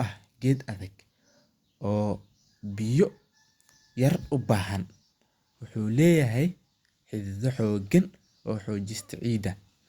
biyo yar u bahan wuxuu leyahay xidido xogan oo xojista ciida